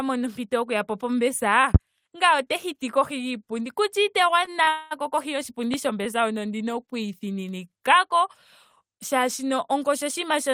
mono ompito yokuyapo po bus ngame ote hiti kohi yiipundi. kutya ite gwanako kohi yoshipundi shobus ondina oku ithininika ko molwaashoka onkoshi oshinima shoka